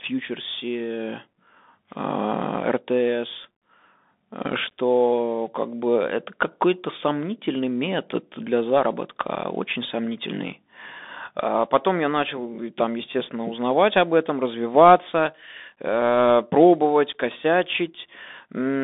фьючерсе э, РТС, э, что как бы это какой-то сомнительный метод для заработка, очень сомнительный. А потом я начал там, естественно, узнавать об этом, развиваться, пробовать, косячить. И